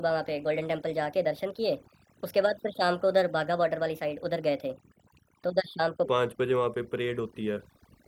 सुबह वहाँ पे गोल्डन टेम्पल जाके दर्शन किए उसके बाद फिर शाम को उधर बाघा बॉर्डर वाली साइड उधर गए थे तो उधर शाम को पाँच बजे वहाँ पे परेड होती है